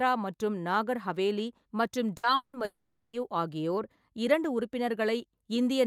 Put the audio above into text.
மற்றும் நாகர் ஹவேலி மற்றும் டாமன் டையூ ஆகியோர் இரண்டு உறுப்பினர்களை இந்திய